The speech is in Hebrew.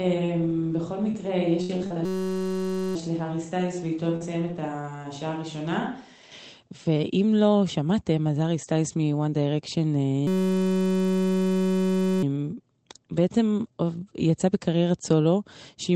Um, בכל מקרה, יש שיר חדש להארי סטיילס, ואיתו נסיים את השעה הראשונה. ואם לא שמעתם, אז הארי סטיילס מוואן דיירקשן um, בעצם יצא בקריירת סולו, שהיא